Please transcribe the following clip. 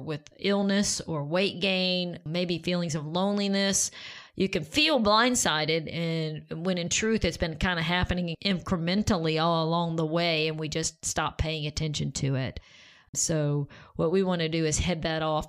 with illness or weight gain, maybe feelings of loneliness. You can feel blindsided, and when in truth, it's been kind of happening incrementally all along the way, and we just stop paying attention to it. So, what we want to do is head that off